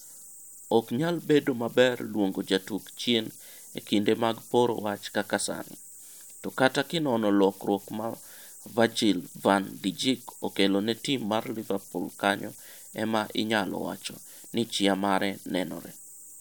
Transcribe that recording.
"ok nyal bedo maber luongo jatug chien e kinde mag poro wach kaka sani, to kata kinono lokruok ma Virgil van Dijk okelo ne tim mar Liverpool kanyo ema inyalo wacho ni chia mare nenore.